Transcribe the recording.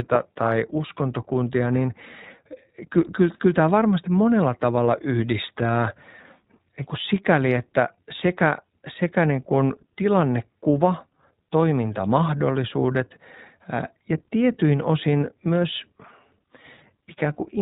tai uskontokuntia, niin ky- ky- kyllä tämä varmasti monella tavalla yhdistää niin kuin sikäli, että sekä, sekä niin kuin tilannekuva, toimintamahdollisuudet ää, ja tietyin osin myös ikään kuin